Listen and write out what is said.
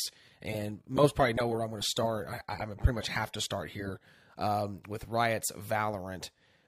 and most probably know where I'm going to start. I, I pretty much have to start here um, with Riot's Valorant.